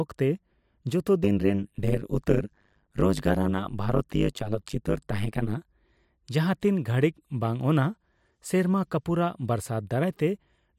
ᱚᱠᱛᱮ, ᱡᱚᱛᱚᱫᱤᱱ ᱨᱮᱱ ᱰᱷᱮᱨ ᱩᱛᱟᱹᱨ ᱨᱳᱡᱽᱜᱟᱨᱟᱱ ᱵᱷᱟᱨᱚᱛᱤᱭᱟᱹ ᱪᱚᱞᱚᱛᱪᱤᱛᱟᱹᱨ ᱛᱟᱦᱮᱸᱠᱟᱱᱟ, ᱡᱟᱦᱟᱛᱤᱱ ᱜᱷᱟᱹᱲᱤᱡᱽ ᱵᱟᱝ ᱚᱱᱟᱹ ᱥᱮᱨᱢᱟ ᱠᱟᱯᱩᱨᱟᱜ ᱵᱟᱨᱟᱥᱟᱛ ᱫᱟᱨᱟᱭᱛᱮ